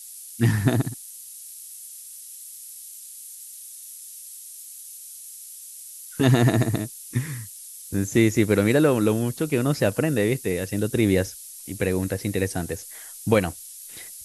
Sí, sí, pero mira lo, lo mucho que uno se aprende, ¿viste? Haciendo trivias y preguntas interesantes. Bueno,